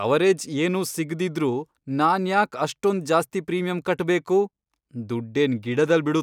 coverage ಏನೂ ಸಿಗ್ದಿದ್ರೂ ನಾನ್ಯಾಕ್ ಅಷ್ಟೊಂದ್ ಜಾಸ್ತಿ ಪ್ರೀಮಿಯಂ ಕಟ್ಬೇಕು, ದುಡ್ಡೇನ್ ಗಿಡದಲ್